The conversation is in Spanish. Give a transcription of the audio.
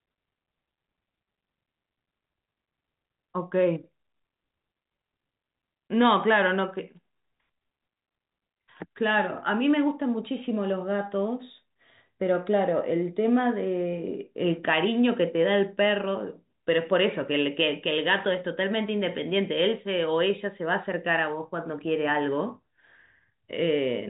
Ok. No, claro, no que. Claro, a mí me gustan muchísimo los gatos, pero claro, el tema de el cariño que te da el perro, pero es por eso que el, que, que el gato es totalmente independiente, él se o ella se va a acercar a vos cuando quiere algo. Eh,